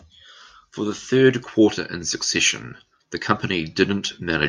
For the third quarter in succession, the company didn't manage